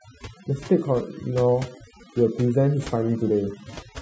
the state coroner will present his finding today